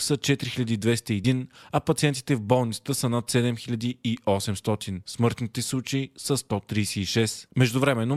са 4201, а път пациентите в болницата са над 7800. Смъртните случаи са 136. Междувременно